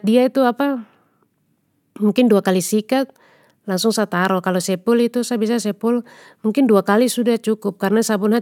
dia itu mungkin dua kali sikat langsung sa taruh kalo sepul itu sa biasa sepul, mungkin dua kali sudah cukup karna sabun ha